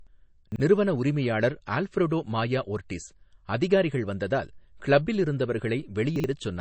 நிறுவன உரிமையாளர் Alfredo Maya Ortiz, அதிகாரிகள் வந்ததால் கிளப்பில் இருந்தவர்களை வெளியேறச்